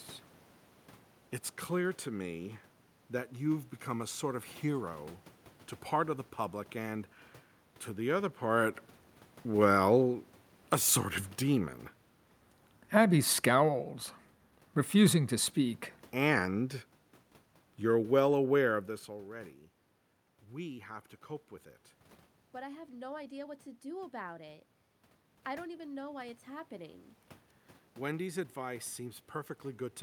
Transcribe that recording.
It's clear to me that you've become a sort of hero to part of the public and to the other part, well, a sort of demon. Abby scowled, refusing to speak. And you're well aware of this already. We have to cope with it but I have no idea what to do about it. I don't even know why it's happening. Wendy's advice seems perfectly good to me.